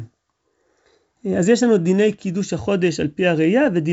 אז יש לנו דיני קידוש החודש על פי הראייה ודיני